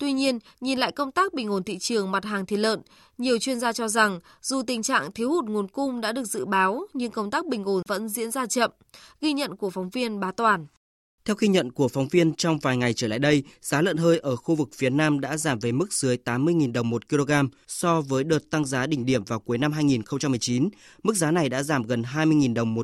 Tuy nhiên, nhìn lại công tác bình ổn thị trường mặt hàng thịt lợn, nhiều chuyên gia cho rằng dù tình trạng thiếu hụt nguồn cung đã được dự báo nhưng công tác bình ổn vẫn diễn ra chậm, ghi nhận của phóng viên Bá Toàn. Theo ghi nhận của phóng viên, trong vài ngày trở lại đây, giá lợn hơi ở khu vực phía Nam đã giảm về mức dưới 80.000 đồng một kg so với đợt tăng giá đỉnh điểm vào cuối năm 2019. Mức giá này đã giảm gần 20.000 đồng